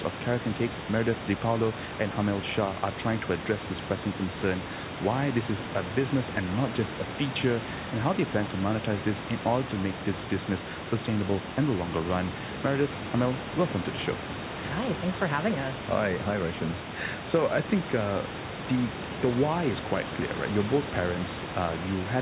of Carrots and Cakes, Meredith DePaolo and Hamel Shah, are trying to address this pressing concern, why this is a business and not just a feature, and how they plan to monetize this in order to make this business sustainable in the longer run. Meredith, Hamel, welcome to the show. Hi, thanks for having us. Hi, hi, Roshan. So I think uh, the the why is quite clear, right? You're both parents. Uh, you had